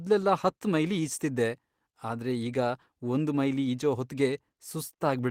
ಮೊದ್ಲೆಲ್ಲ ಹತ್ತ್ ಮೈಲಿ ಈಜ್ತಿದ್ದೆ, ಆದ್ರೆ ಈಗ ಒಂದ್ ಮೈಲಿ ಈಜೋ ಹೊತ್ಗೇ ಸುಸ್ತಾಗ್ಬಿಡತ್ತೆ